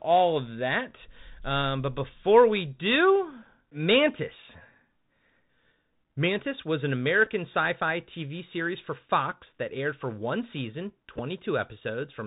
all of that. Um, but before we do, Mantis. Mantis was an American sci-fi TV series for Fox that aired for one season, 22 episodes, from